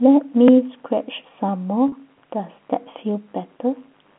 let me scratch some more does that feel better